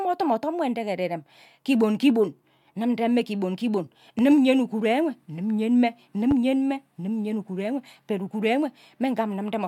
dum odom nwo nde ke ererem ke igon ke igbo ndim ndem mme ke igbon idimi ndemn mme igbon ke igbon ndim nyen uguru enwe ndim enyen mme ndim nyeme ndim nye mme ndim nyen uguru enwe bot uguru enwe mme ngam ndim ndem